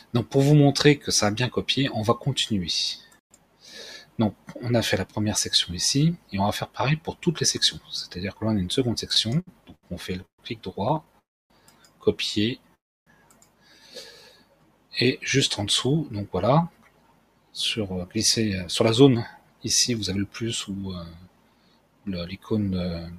Donc pour vous montrer que ça a bien copié, on va continuer. Donc on a fait la première section ici, et on va faire pareil pour toutes les sections. C'est-à-dire que là on a une seconde section, donc on fait le clic droit, copier, et juste en dessous, donc voilà, sur, euh, glisser, euh, sur la zone ici vous avez le plus ou euh, l'icône euh,